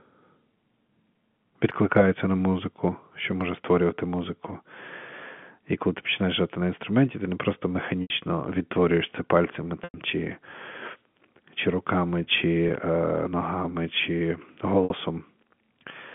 відкликається на музику, що може створювати музику. І коли ти починаєш жати на інструменті, ти не просто механічно відтворюєш це пальцями там, чи чи руками, чи е, ногами, чи голосом.